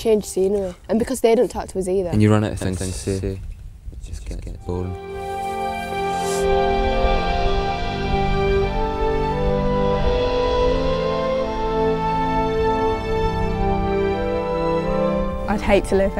change scenery. And because they don't talk to us either. And you run out of things to say. It just gets boring. I'd hate to live